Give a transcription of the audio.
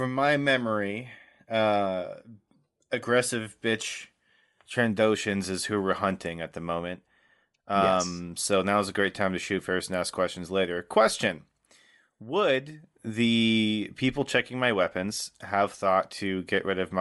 my memory, uh, aggressive bitch Trandoshans is who we're hunting at the moment. Um, yes. So is a great time to shoot first and ask questions later. Question Would the people checking my weapons have thought to get rid of